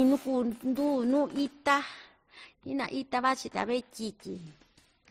iin nuu kuu ndu nu ita ji'na ita vachi te vee tyityi